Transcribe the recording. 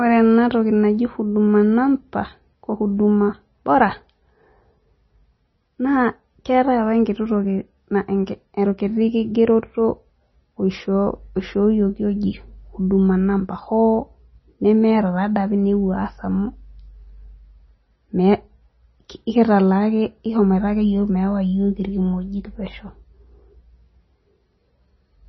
Ore ena toki na naji huduma namba o huduma bora naa, keetae apa enkiti kigeroto naishooyioki naji huduma namba hoo nemeeta entoki naewuo aass amu kitaalaa ake kishomoito ake yiook meewa iyook irkimojik pesho.